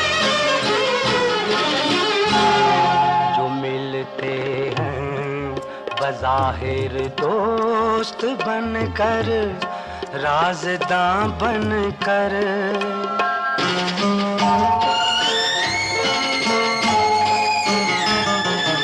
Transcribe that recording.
माहिर दोस्त बन कर राजदा बन कर